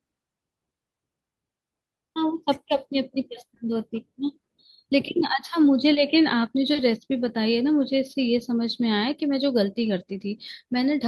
हाँ वो सबकी अपनी अपनी पसंद होती है लेकिन अच्छा मुझे लेकिन आपने जो रेसिपी बताई है ना मुझे इससे ये समझ में आया कि मैं जो गलती करती थी मैंने